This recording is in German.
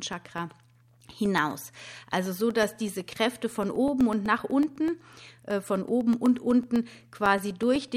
Kronchakra hinaus. Also so, dass diese Kräfte von oben und nach unten, äh, von oben und unten quasi durch dich